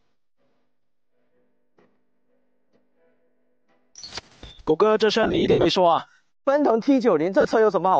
狗哥，这事你一点没说啊！奔腾 T 九零这车有什么好